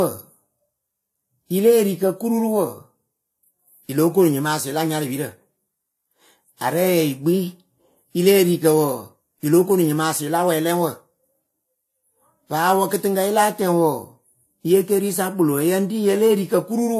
wǝ yɨ le erikǝ kururu wɔɔ yɨ lóo koonu nyɩmasɩ la nyarɨpirǝ Arɛɛyǝ yɨ kpi yɨ le erikǝ wɔɔ, yɨ lo koonu nyamasɩ la wɛlɛŋwǝ paa wǝ kɨtɨŋkǝ yɨ láa tɛŋ wɔɔ, yɩ ekerisa kpɨlo ǝyǝriŋyǝ le erikǝ kururu